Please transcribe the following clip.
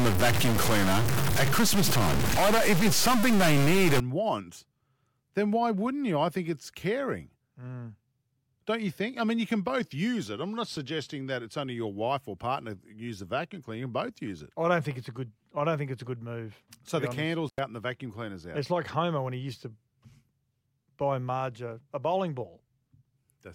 a vacuum cleaner at Christmas time? I don't, if it's something they need and want, then why wouldn't you? I think it's caring. Mm. Don't you think? I mean, you can both use it. I'm not suggesting that it's only your wife or partner use the vacuum cleaner. You can both use it. I don't think it's a good. I don't think it's a good move. So the honest. candles out and the vacuum cleaner's out. It's like Homer when he used to buy Marge a, a bowling ball that's